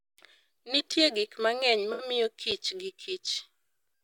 Nitie gik mang'eny ma miyo kich gikich.